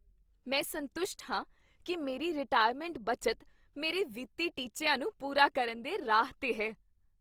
ਮੈਂ ਸੰਤੁਸ਼ਟ ਹਾਂ ਕੀ ਮੇਰੀ ਰਿਟਾਇਰਮੈਂਟ ਬੱਚਤ ਮੇਰੇ ਵਿੱਤੀ ਟੀਚਿਆਂ ਨੂੰ ਪੂਰਾ ਕਰਨ ਦੇ ਰਾਹ 'ਤੇ ਹੈ।